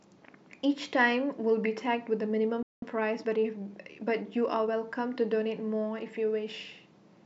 each time will be tagged with A minimum price but IT but you're welcome to donate more if you wish